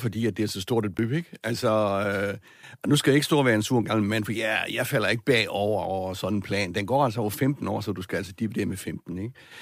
fordi, at det er så stort et beløb, ikke? Altså, øh, og nu skal jeg ikke stå og være en sur gammel mand, for jeg, jeg falder ikke bagover over sådan en plan. Den går altså over 15 år, så du skal altså dividere med 15,